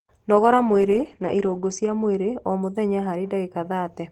Nogora mwĩrĩ na irũngo cia mwĩrĩ o mũthenya harĩ ndagĩka thate